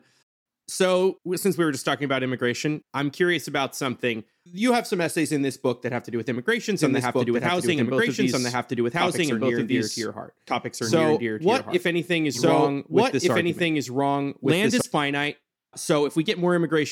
So, since we were just talking about immigration, I'm curious about something. You have some essays in this book that have to do with immigration, some that have to do with housing, and both of these topics are near and dear to your heart. Mm-hmm. So, what, if anything, is wrong with this argument? Land is finite. So, if we get more immigration,